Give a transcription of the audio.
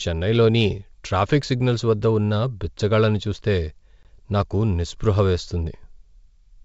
చెన్నైలోని traffic signals వద్ద ఉన్న బిచ్చగాళ్లను చూస్తే నాకు నిస్పృహ వేస్తుంది.